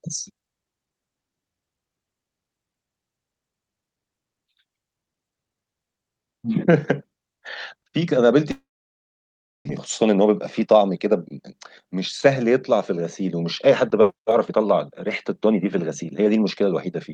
بس في ك- انا قابلت خصوصا ان هو بيبقى فيه طعم كده ب- مش سهل يطلع في الغسيل ومش اي حد بيعرف يطلع ريحه الضاني دي في الغسيل هي دي المشكله الوحيده فيه